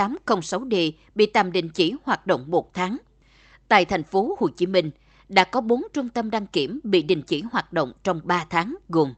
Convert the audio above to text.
9806D bị tạm đình chỉ hoạt động 1 tháng. Tại thành phố Hồ Chí Minh, đã có 4 trung tâm đăng kiểm bị đình chỉ hoạt động trong 3 tháng gồm